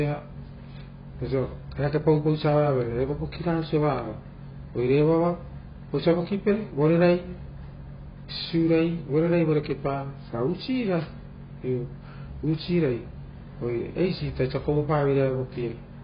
vosia eake paupausia avaravere evo voki raga sovararo, oire vosia evoava vosia vokipere karepai sisiurai, vorerai vore kepa ra usira iu, usirai ore ita eisi ita osia kovopa veira evo vokia